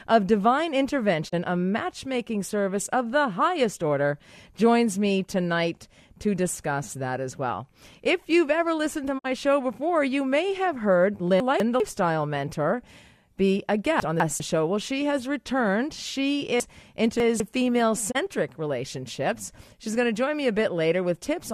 of Divine Intervention, a matchmaking service of the highest order, joins me tonight to discuss that as well. If you've ever listened to my show before, you may have heard Lynn, the lifestyle mentor, be a guest on the show. Well, she has returned. She is into female centric relationships. She's going to join me a bit later with tips